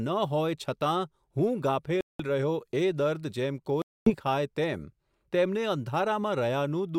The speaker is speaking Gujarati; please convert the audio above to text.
ન હોય છતાં, હું ગાફેલ રહ્યો એ દર્દ જેમ કોરી ખાય તેમ, તેમને અંધારામાં રહ્યાનું